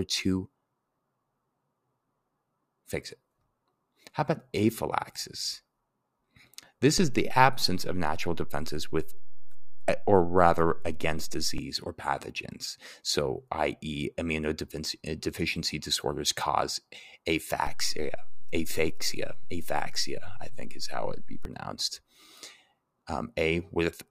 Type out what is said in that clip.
to fix it. How about aphylaxis? This is the absence of natural defenses with, eh, or rather against disease or pathogens. So, i.e., immunodeficiency eh, disorders cause aphaxia, aphaxia, aphaxia, I think is how it'd be pronounced. Um, a with